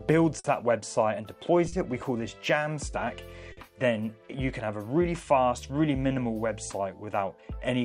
builds that website and deploys it. We call this Jamstack then you can have a really fast, really minimal website without any